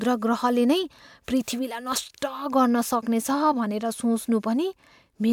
क्षुद्रग्रहले नै पृथ्वीलाई नष्ट गर्न सक्नेछ भनेर सोच्नु पनि